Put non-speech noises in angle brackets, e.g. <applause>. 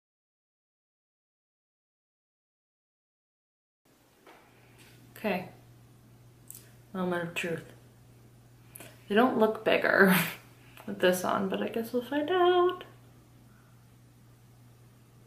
Okay, moment of truth. They don't look bigger <laughs> with this on, but I guess we'll find out.